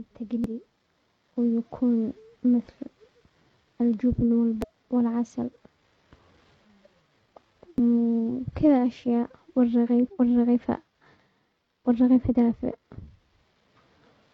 تقليدي ويكون مثل الجبن والبيض والعسل كاشياء و الرغيف-الرغيفة- والرغيف الدافئ.